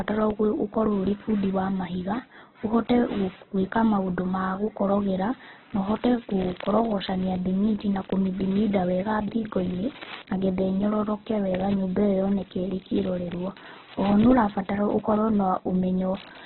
gũ ũkorwo ũrĩ bundi wa mahiga, ũhote gũ gwĩka maũndũ ma gũkorogera na ũhote gũkorogocania thimiti na kũmithiminda wega thingo-inĩ, nagetha ĩnyororoke wega nyũmba ĩyo yoneka ĩrĩ kĩrorerwa. Oho nĩũrabatara ũkorwo na ũmenyo